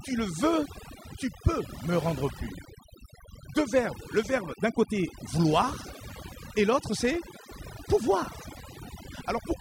tu le veux, tu peux me rendre pur. Deux verbes. Le verbe d'un côté vouloir et l'autre c'est pouvoir. Alors pourquoi